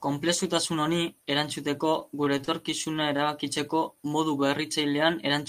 Konplexutasun honi erantzuteko, gure etorkizuna erabakitzeko modu berritzailean